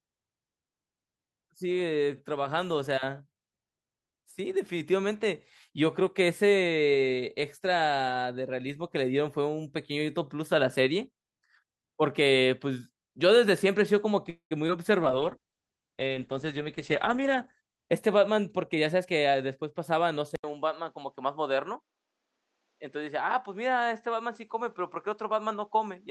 Sigue trabajando, o sea, sí, definitivamente. Yo creo que ese extra de realismo que le dieron fue un pequeñito plus a la serie, porque pues yo desde siempre he sido como que muy observador, eh, entonces yo me decía, ah, mira, este Batman, porque ya sabes que ah, después pasaba, no sé, un Batman como que más moderno. Entonces dice, ah, pues mira, este Batman sí come, pero ¿por qué otro Batman no come? Y así me